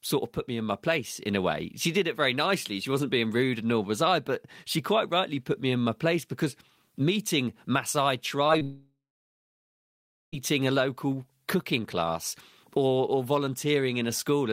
sort of put me in my place in a way. She did it very nicely. She wasn't being rude, and nor was I, but she quite rightly put me in my place because meeting Maasai tribes completing a local cooking class or, or volunteering in a school